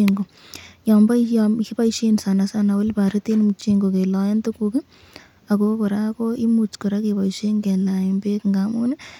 yon kiboisien sana sana wilbarit enn mjengo keloen tugul ii, Ako kora ko imuch kora keboisien kelaen bek ngamun ii